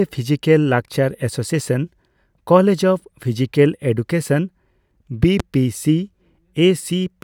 physical culture association college of physical education ( B P C A C